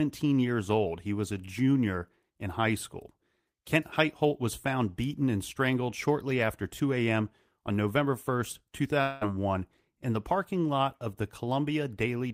17 years old. He was a junior in high school. Kent Heitholt was found beaten and strangled shortly after 2 a.m. on November 1st, 2001, in the parking lot of the Columbia Daily